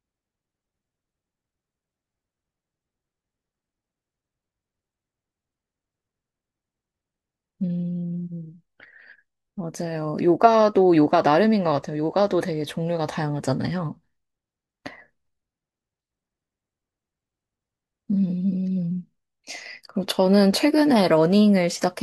음, 맞아요. 요가도 요가 나름인 것 같아요. 요가도 되게 종류가 다양하잖아요. 음. 그리고 저는 최근에 러닝을